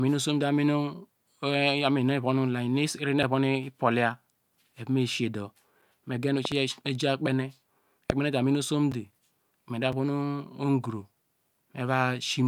aminyor osomde amin yor osomde nu evon ipoliye evumesiye do me gen mejakpene aminyor osomde medu von ogro me va sima,